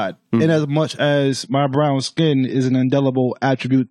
mm. in as much as my brown skin is an indelible attribute to